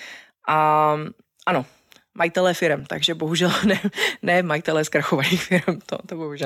A ano, majitelé firm, takže bohužel ne, ne majitelé zkrachovaných firm, to, to bohužel.